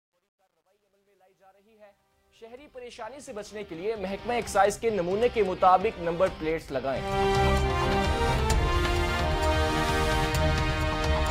फौरी कार्रवाई अमल में लाई जा रही है शहरी परेशानी से बचने के लिए महकमा एक्साइज के नमूने के मुताबिक नंबर प्लेट्स लगाएं।